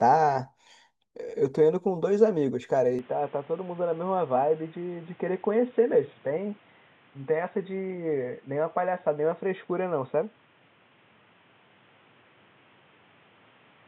turistar. Eu tô indo com dois amigos, cara, e tá, tá todo mundo na mesma vibe de, de querer conhecer mesmo. Tem, não tem essa de nenhuma palhaçada, nenhuma frescura, não, sabe?